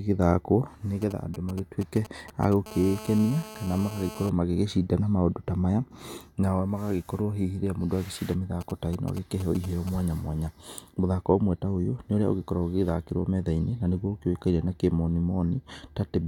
ĩgĩgĩthakwo, nĩgetha andũ magĩtuĩke agũkĩĩkenia, kana magagĩkorũo magĩgĩcinda maũndũ ta maya, nao magagĩkorũo hihi rĩrĩa mũndũ agĩcinda mĩthako ta ĩno agĩkĩheo iheo mwanya mwanya. Mũthako ũmwe ta ũyũ, nĩũrĩa ũgĩkoragũo ũgĩthakĩrũo methainĩ, nanĩguo ũkĩũĩkaine na kĩmonimoni, ta table